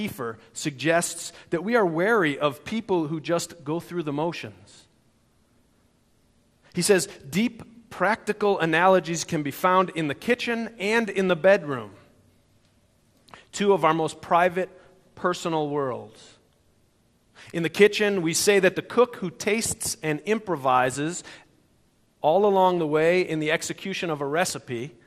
Kiefer suggests that we are wary of people who just go through the motions. He says deep practical analogies can be found in the kitchen and in the bedroom two of our most private, personal worlds. In the kitchen, we say that the cook who tastes and improvises all along the way in the execution of a recipe